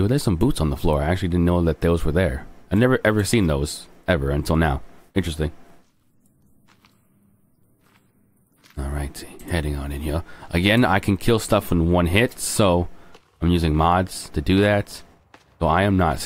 There's some boots on the floor. I actually didn't know that those were there. I've never ever seen those ever until now. Interesting. Alright, heading on in here. Again, I can kill stuff in one hit, so I'm using mods to do that. So I am not